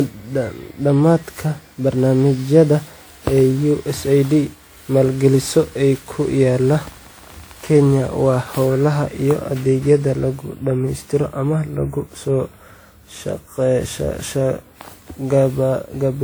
Dhammadka barnaamijyada ay USAID maalgeliso ee ku yaalla Kenya waa hawlaha iyo adeegyada lagu dhammaystiro ama lagu soo gabagabeeyo